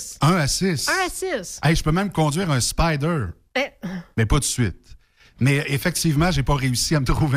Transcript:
1 à 6. 1 à 6. je peux même conduire un Spider. Eh. Mais pas tout de suite. Mais effectivement, j'ai pas réussi à me trouver